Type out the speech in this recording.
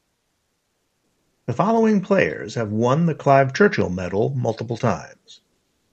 The following players have won the Clive Churchill Medal multiple times.